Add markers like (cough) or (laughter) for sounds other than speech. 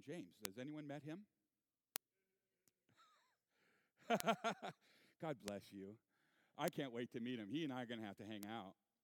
James. Has anyone met him? (laughs) God bless you. I can't wait to meet him. He and I are going to have to hang out.